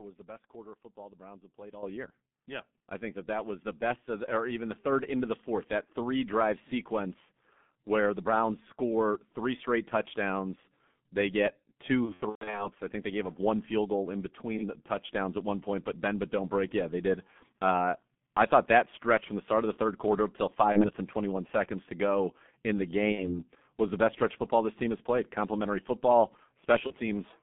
was the best quarter of football the Browns have played all year. Yeah. I think that that was the best, the, or even the third into the fourth, that three drive sequence where the Browns score three straight touchdowns. They get two three and outs. I think they gave up one field goal in between the touchdowns at one point, but bend but don't break. Yeah, they did. Uh, I thought that stretch from the start of the third quarter till five minutes and 21 seconds to go in the game was the best stretch of football this team has played. Complimentary football, special teams,